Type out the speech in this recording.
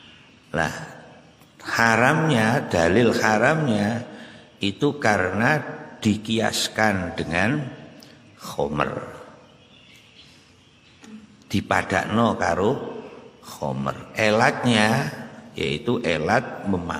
Lah, haramnya, dalil haramnya itu karena dikiaskan dengan khomer dipadakno karo khomer elatnya yaitu elat